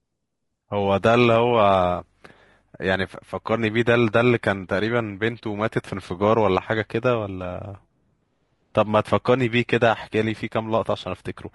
هو ده اللي هو يعني ف- فكرني بيه ده ال- ده اللي كان تقريبا بنته ماتت في انفجار ولا حاجة كده ولا طب ما تفكرني بيه كده احكي لي فيه كام لقطة عشان افتكره